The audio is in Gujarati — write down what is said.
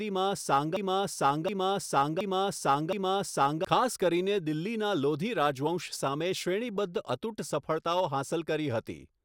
સાંગાએ ખાસ કરીને દિલ્હીના લોધી રાજવંશ સામે શ્રેણીબદ્ધ અતૂટ સફળતાઓ હાંસલ કરી હતી.